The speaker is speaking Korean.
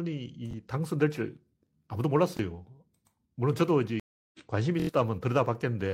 오세훈이 당선될지 아무도 몰랐어요. 물론 저도 이제 관심이 있었다면 들여다봤겠는데